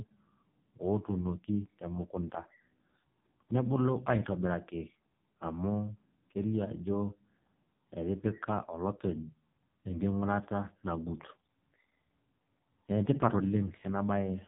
otuunoki te mukunta nebulu aitobiraki amu kelioo ajo etipika olopeny enkingurat nagut enetipat ena bae